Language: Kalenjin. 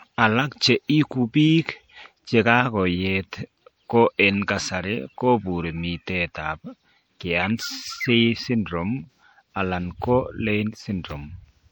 Alak che igu pig chegagoyet ko en kasar koporu mitet ap Kearns Sayre syndrome alan ko Leigh syndrome.